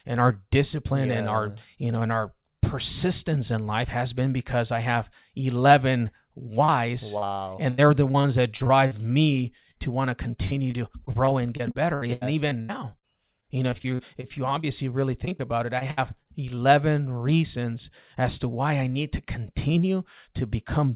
and our discipline yeah. and our you know and our persistence in life has been because i have 11 whys wow and they're the ones that drive me to want to continue to grow and get better yes. and even now you know, if you if you obviously really think about it, I have 11 reasons as to why I need to continue to become